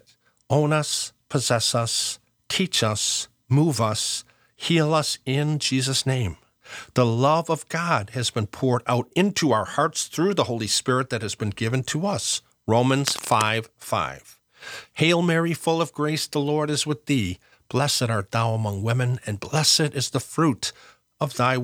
own us, possess us, teach us, move us, heal us in Jesus' name. The love of God has been poured out into our hearts through the Holy Spirit that has been given to us. Romans 5 5. Hail Mary, full of grace, the Lord is with thee. Blessed art thou among women, and blessed is the fruit of thy